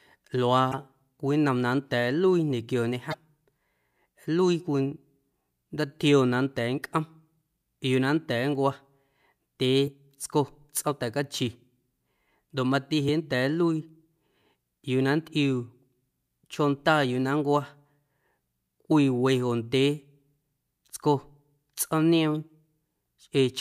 luaa cwii nnom na nnda̱a̱ nluii ñequioñe jom nluii cwii ndaatioo na nnda̱a̱ nncꞌom yuu na nnda̱a̱ nncwa ndyee tsco tsꞌoom ta̱cachi ndoꞌ mati nnda̱a̱ nluii yuu na nntꞌiuu chjoo ndaa yuu na nncwa cwii wee oo ndyee tsco tsꞌoomnioom xꞌee